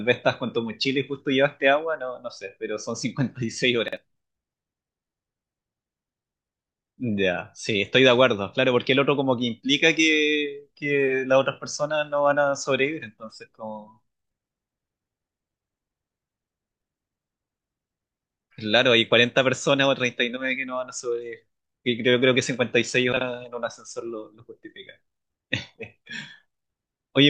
vez estás con tu mochila y justo llevaste agua, no, no sé, pero son 56 horas. Ya, sí, estoy de acuerdo, claro, porque el otro como que implica que, que las otras personas no van a sobrevivir, entonces como, claro, hay 40 personas o 39 que no van a sobrevivir, y creo, creo que 56 horas en un ascensor lo, lo justifica. Eh, Oye,